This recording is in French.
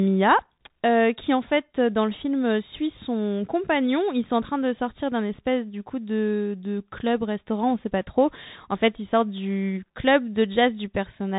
Mia. Euh, qui en fait dans le film suit son compagnon. Ils sont en train de sortir d'un espèce du coup de, club restaurant, on sait pas trop. En fait, ils sortent du club de jazz du personnage